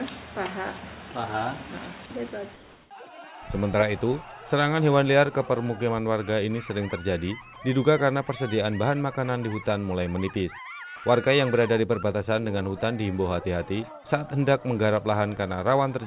paha. Paha. Nah, itu aja. Sementara itu, serangan hewan liar ke permukiman warga ini sering terjadi, diduga karena persediaan bahan makanan di hutan mulai menipis. Warga yang berada di perbatasan dengan hutan diimbau hati-hati saat hendak menggarap lahan karena rawan